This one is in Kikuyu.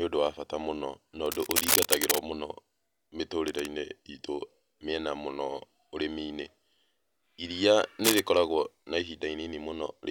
ũndũ wa bata mũno, na ũndũ ũthingatagĩrwo mũno mĩtũrĩreini itũ, miena mũno ũrĩmi-inĩ. Iria nĩ rĩkoragwo na ihinda inini mũno